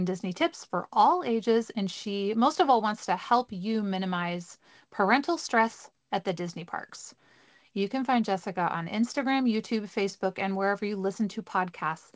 Disney tips for all ages, and she most of all wants to help you minimize parental stress at the Disney parks. You can find Jessica on Instagram, YouTube, Facebook, and wherever you listen to podcasts